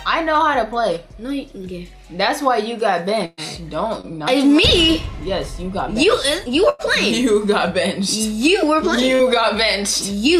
I know how to play. No, you can get. That's why you got benched. I, Don't. Not it's me. Yes, you got. Benched. You uh, you were playing. You got benched. You were playing. You got benched. You